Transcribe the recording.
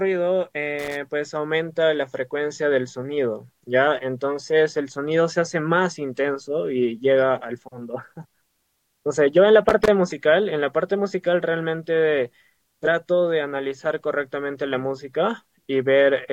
ruido, eh, pues aumenta la frecuencia del sonido, ¿ya? Entonces el sonido se hace más intenso y llega al fondo. Entonces, yo en la parte de musical, en la parte musical realmente trato de analizar correctamente la música y ver